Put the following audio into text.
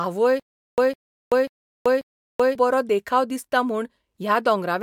आवय, बरो देखाव दिसता म्हूण ह्या दोंगरावेल्यान!